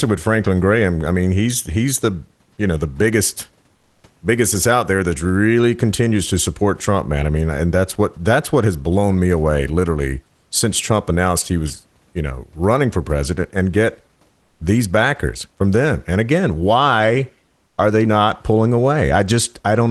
with Franklin Graham. I mean, he's he's the you know the biggest biggest that's out there that really continues to support Trump, man. I mean, and that's what that's what has blown me away, literally, since Trump announced he was you know running for president and get these backers from them. And again, why are they not pulling away? I just I don't